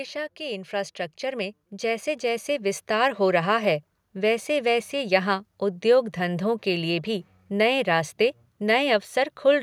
ओडिशा के इंफ़्रास्ट्रक्चर में जैसे जैसे विस्तार हो रहा है वैसे वैसे यहाँ उद्योग धंधों के लिए भी नये रास्ते, नये अवसर खुल